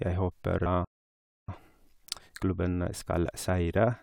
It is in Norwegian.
Jeg håper klubben skal seire